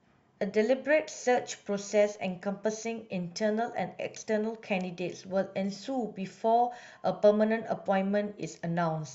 a deliberate search process encompassing internal and external candidates will ensue before a permanent appointment is announced